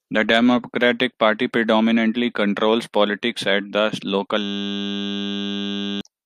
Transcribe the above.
The Democratic Party predominantly controls politics at the local